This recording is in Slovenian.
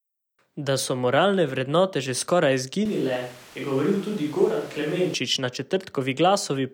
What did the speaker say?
Da so moralne vrednote že skoraj izginile, je govoril tudi Goran Klemenčič na četrtkovi Glasovi